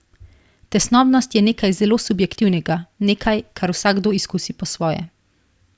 Tesnobnost je nekaj zelo subjektivnega, nekaj, kar vsakdo izkusi po svoje.